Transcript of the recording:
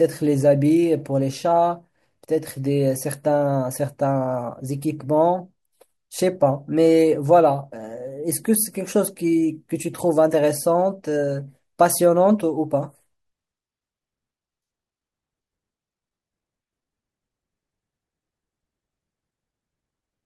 peut-être les habits pour les chats, peut-être des euh, certains, certains équipements. Je sais pas, mais voilà. Euh, est-ce que c'est quelque chose qui, que tu trouves intéressante, euh, passionnante ou, ou pas?